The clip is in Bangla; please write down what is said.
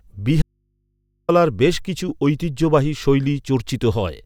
বিহারে চিত্রকলার বেশ কিছু ঐতিহ্যবাহী শৈলী চর্চিত হয়।